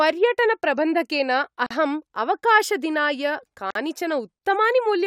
पर्यटनप्रबन्धकेन अहम् अवकाशदिनाय कानिचन उत्तमानि मूल्यानि